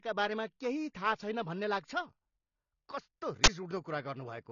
बारेमा केही थाहा छैन भन्ने लाग्छ? कस्तो रिसउठ्दो कुरा गर्नुभएको!